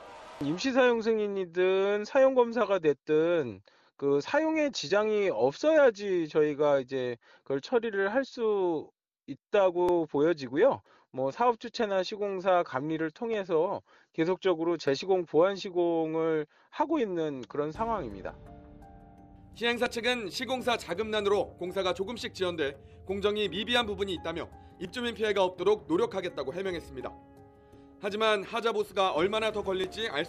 임시 사용 승인이든 사용 검사가 됐든 그 사용에 지장이 없어야지 저희가 이제 그걸 처리를 할 수 있다고 보여지고요. 뭐 사업 주체나 시공사 감리를 통해서 계속적으로 재시공 보완 시공을 하고 있는 그런 상황입니다. 시행사 측은 시공사 자금난으로 공사가 조금씩 지연돼 공정이 미비한 부분이 있다며 입주민 피해가 없도록 노력하겠다고 해명했습니다. 하지만 하자 보수가 얼마나 더 걸릴지 알